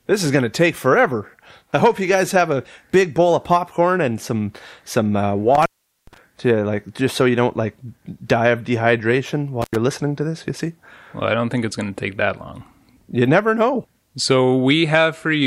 This is going to take forever. I hope you guys have a big bowl of popcorn and some some uh, water to like just so you don't like die of dehydration while you're listening to this. You see? Well, I don't think it's going to take that long. You never know. So we have for you